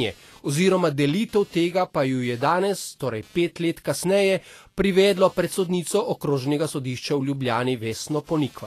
oziroma delitev tega pa ju je danes, torej pet let kasneje, privedlo pred sodnico Okrožnega sodišča v Ljubljani Vesno Ponikvar.